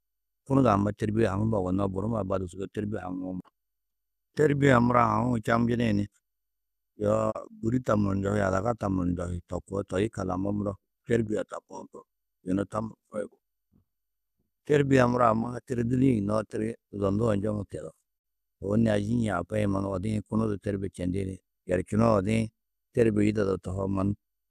kunu du amma têrbie-ã haŋumo yugonnoó, bunumodi baddu, sûgoi têrbie haŋuwo man- Têrbie-ã muro aũ hu čabnjini ni yoo bûri tammo ni nohi, adaga tammo ni njohi, to koo toi yikaldu amma muro têrbie tammoó mu yunu tammo. Têrbie-ã muro amma ha tiri dûli-ĩ gunoo, tiri zondu-ã njoŋu teu. Ôwonni ayî-ĩ yê abba-ã yê mannu odi-ĩ hi kunu du têrbie čendi ni yerčunoo odi-ĩ têrbie yidado tohoo mannu